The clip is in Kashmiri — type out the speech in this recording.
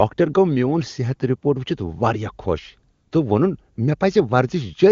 ڈاکٹر گو مِیون صحت رپورٹ وُچھِتھ وارِیاہ خو٘ش تہٕ ووٚنٗن مےٚ پزِ ورزِش